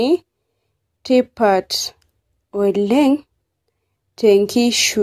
tipat oleng, tenkishui